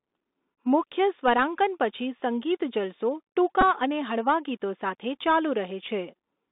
મુખ્ય સ્વરાંકન પછી, સંગીત જલસો ટૂંકા અને હળવા ગીતો સાથે ચાલુ રહે છે.